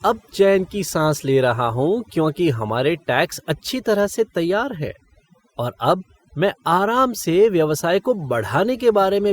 अब चैन की साँस ले रहा हूँ क्योंकि हमारे टैक्स अच्छी तरह से तैयार हैं और अब मैं आराम से व्यवसाय को बढ़ाने के बारे में